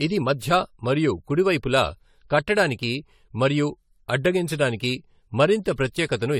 ఇది మధ్య మరియు కుడి వైపులా కట్టడానికి మరియు అడ్డగించడానికి మరింత ప్రత్యేకతను